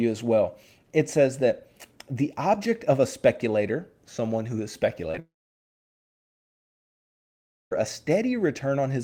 you as well. It says that the object of a speculator, someone who is speculating, a steady return on his